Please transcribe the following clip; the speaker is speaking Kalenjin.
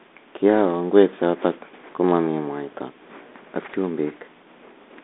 kiayoo ngwek choto ko mamii mwaita ak chumbik